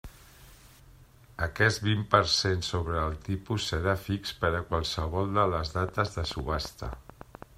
Aquest vint per cent sobre el tipus serà fix per a qualsevol de les dates de subhasta.